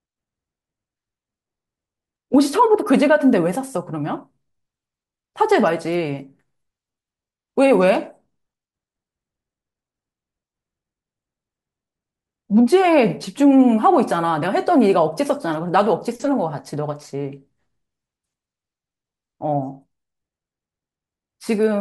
옷이 처음부터 그지 같은데 왜 샀어, 그러면? 사지 말지. 왜, 왜? 문제에 집중하고 있잖아. 내가 했던 일이 억지 썼잖아. 그래서 나도 억지 쓰는 거 같이, 너같이. 어. 지금,